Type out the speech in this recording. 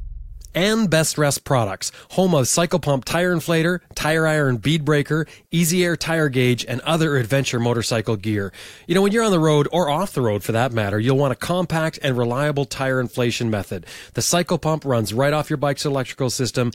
and Best Rest products, home of Cycle Pump Tire Inflator, Tire Iron Bead Breaker, Easy Air Tire Gauge, and other adventure motorcycle gear. You know, when you're on the road or off the road for that matter, you'll want a compact and reliable tire inflation method. The Cycle Pump runs right off your bike's electrical system